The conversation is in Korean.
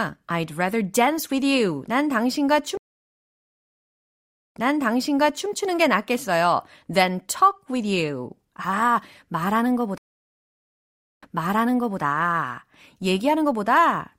I'd rather dance with you. 난 당신과 춤추는 게 낫겠어요. than talk with you. 아, 말하는 것보다, 얘기하는 것보다